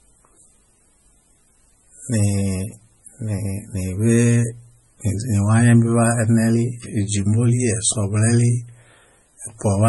nii- nii- niḃe- niwayẽbiḃa eneli éźumboli, esoḃuleli, epoḃarli,